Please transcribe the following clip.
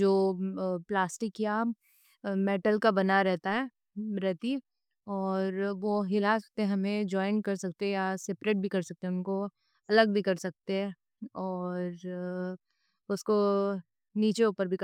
جو پلاسٹک یا میٹل کا بنا رہتا ہے۔ اور وہ ہلا سکتے ہیں ہمیں جوائن کر سکتے ہیں یا سپریٹ۔ بھی کر سکتے ہیں ان کو الگ بھی کر سکتے ہیں اور اس کو۔ نیچے اوپر بھی کر